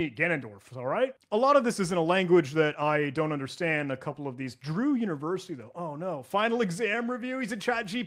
Ganondorf, all right? A lot of this is in a language that I don't understand. A couple of these. Drew University, though. Oh no. Final exam review? He's in Chat